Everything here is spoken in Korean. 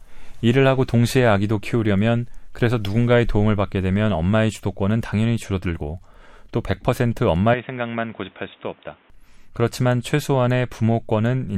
일을 하고 동시에 아기도 키우려면 그래서 누군가의 도움을 받게 되면 엄마의 주도권은 당연히 줄어들고 또 100% 엄마의 생각만 고집할 수도 없다. 그렇지만 최소한의 부모권은